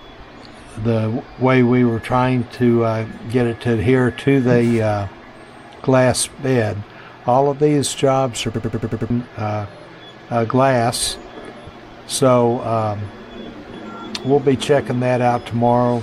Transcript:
the way we were trying to uh, get it to adhere to the uh, glass bed. All of these jobs are on uh, glass, so um, we'll be checking that out tomorrow